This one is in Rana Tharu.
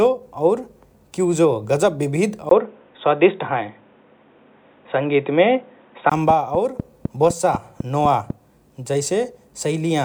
और क्युजो गजब विविध और स्वादिष्ट हएँ । संगीतमे साम्बा और बोस्सा नोवा जैसे शैलियाँ